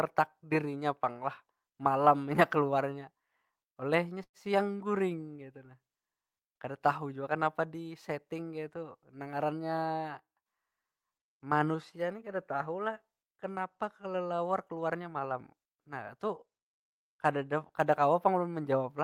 takdir inya pang lah, malam inya keluarnya. Oleh nya siang guring kaytu nah. Kada tahu jua kenapa disetting kaytu. Nang ngarannya manusia ni kada tahu lah, kenapa kelelawar keluarnya malam? Nah tu, kadeda, kada kawa pang ulun menjawab